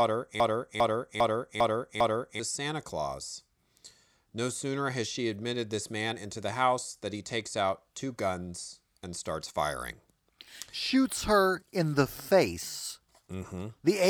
daughter, as Santa Claus. No sooner has she admitted this man into the house that he takes out two guns and starts firing. Shoots her in the face Mm-hmm. The